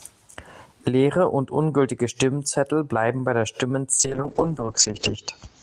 Leere und ungültige Stimmzettel bleiben bei der Stimmenzählung unberücksichtigt.